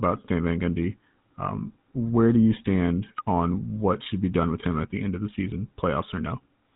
about Stan Van Gundy. Um, where do you stand on what should be done with him at the end of the season, playoffs or no?